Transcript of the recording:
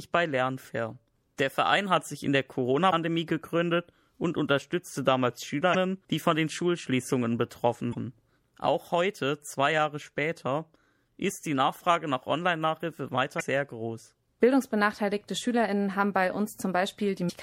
sich bei Lernfair. Der Verein hat sich in der Corona-Pandemie gegründet und unterstützte damals SchülerInnen, die von den Schulschließungen betroffen waren. Auch heute, zwei Jahre später, ist die Nachfrage nach Online-Nachhilfe weiterhin sehr groß. Bildungsbenachteiligte SchülerInnen haben bei uns zum Beispiel die Möglichkeit,